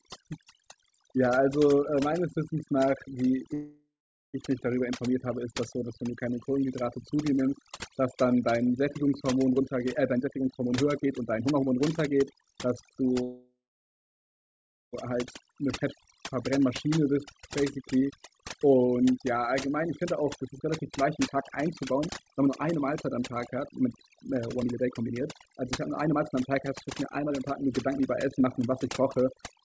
Ja, also äh, meines Wissens nach, wie ich mich darüber informiert habe, ist das so, dass wenn du keine Kohlenhydrate zu dir nimmst, dass dann dein Sättigungshormon runtergeht, äh, dein Sättigungshormon höher geht und dein Hungerhormon runtergeht, dass du halt eine Fettverbrennmaschine bist, basically, und ja, allgemein, ich finde auch, das ist relativ leicht im Tag einzubauen, weil man nur eine Mahlzeit am Tag hat, mit äh, One Meal a Day kombiniert. Also ich habe nur eine Mahlzeit am Tag, heißt, ich muss mir einmal am Tag nur Gedanken über Essen machen und was ich koche.